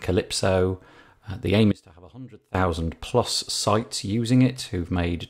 Calypso. Uh, the aim is to have 100,000 plus sites using it who've made